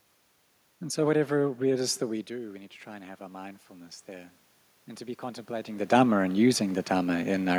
And so, whatever it is that we do, we need to try and have our mindfulness there and to be contemplating the Dhamma and using the Dhamma in our